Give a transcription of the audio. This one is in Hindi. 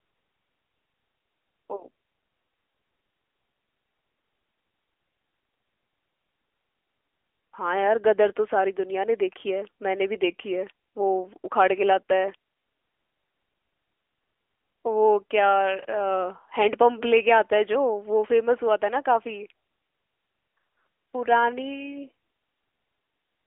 ओ हाँ यार गदर तो सारी दुनिया ने देखी है मैंने भी देखी है वो उखाड़ के लाता है वो क्या हैंडपंप लेके आता है जो वो फेमस हुआ था ना काफी पुरानी